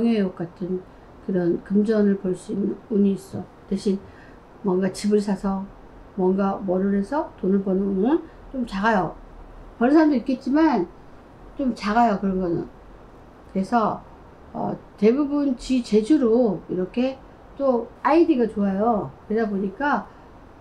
명예욕 같은 그런 금전을 볼 수 있는 운이 있어 대신 뭔가 집을 사서 뭔가 뭐를 해서 돈을 버는 운은 좀 작아요 버는 사람도 있겠지만 좀 작아요 그런 거는 그래서 어, 대부분 지 제주로 이렇게 또 아이디가 좋아요. 그러다 보니까